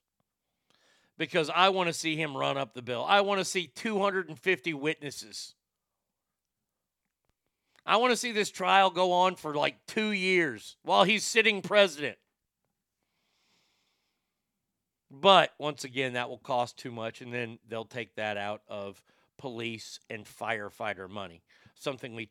Because I want to see him run up the bill. I want to see 250 witnesses. I want to see this trial go on for like two years while he's sitting president. But once again, that will cost too much, and then they'll take that out of police and firefighter money. Something we